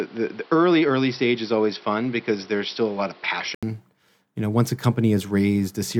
the, the early early stage is always fun because there's still a lot of passion you know once a company has raised a